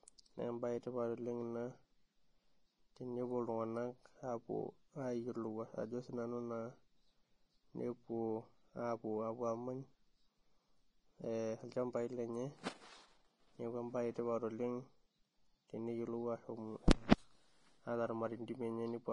naa embaye etipat ina tenepuo iltung'anak apuo ayiolou ajo sii nanu naa nepuo amany eee ilchambai lenye neeeku embaye etipat oleng tenepuo aramat ilchambai lelnye nepuo